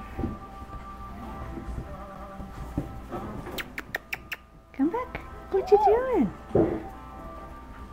What you doing?